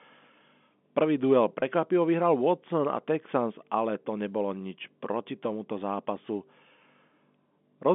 Prvý duel prekvapivo vyhral Watson a Texans, ale to nebolo nič proti tomuto zápasu.